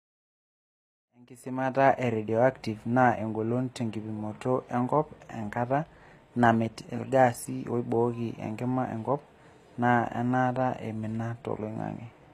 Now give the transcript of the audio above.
Ore engolon enkisimata e radioactive[RF] naa engolon tenkipimoto enkop, enkata, namit ilgaasi oibooki enkima enkop, naa enaata eimina toloingange.